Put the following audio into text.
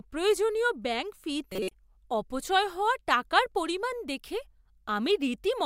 অপ্রয়োজনীয় bank fee তে অপচয় হওয়া টাকার পরিমাণ দেখে আমি রীতিমতো